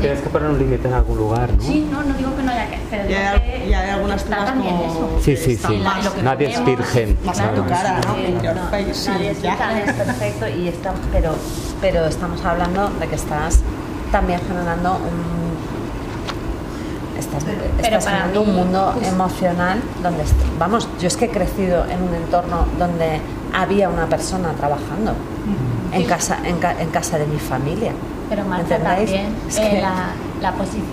Tienes que poner un límite en algún lugar, ¿no? Sí, no, no digo que no haya que. Pero ya, hay, ya hay algunas Sí, sí, sí. nadie es virgen. Más tu cara, ¿no? Sí, es perfecto. Y está, pero, pero estamos hablando de que estás también generando un estás, estás generando un mundo pues emocional donde vamos yo es que he crecido en un entorno donde había una persona trabajando en casa en, casa de mi familia pero Marta también, eh, que... la, posición